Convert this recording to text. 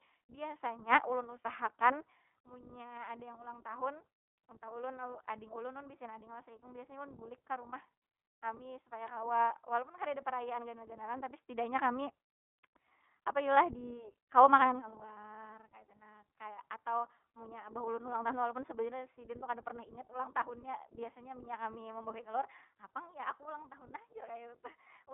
biasanya ulun usahakan munnya ada yang ulang tahun, entah ulun, lalu ading ulun. Ulun baisi ading lo saikung, biasanya ulun bulik ka rumah kami. Supaya kawa, walaupun kadeda perayaan ganal- ganalan. Tapi setidaknya kami, apa yu lah? Di, kawa makanan kaluar kaytu nah. Kaya, atau munnya abah ulun ulang tahun, walaupun sebujurnya sidin tu kada pernah ingat ulang tahunnya. Biasanya munnya kami membawai kaluar, napang ya aku ulang tahun nah? Jar kaytu teh.